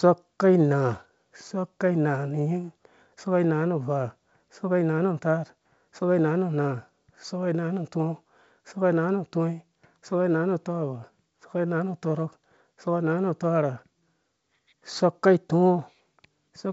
soka inaa unyin soka inaa uvaa untaarsoka inaa unaa soka inaa utɔɔ soka inaa utɔnyi soka inaa utɔvaa soka inaa tɔrok soka inaa tɔrha soka